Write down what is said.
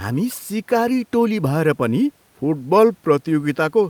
हामी सिकारु टोली भएर पनि फुटबल प्रतियोगिताको